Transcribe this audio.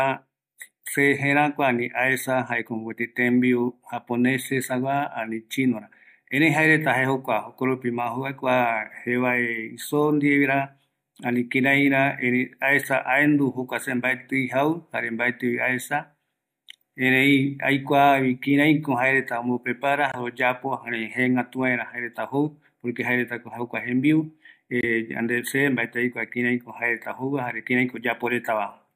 jaeko tembiu japonese ndipo, jaereta jokua jou, mbae isondivera, aendu jokua tembiu ereï mbaetɨvi jau, aesavi kïraïko jaereta oyapo, jëegatu vaera supereta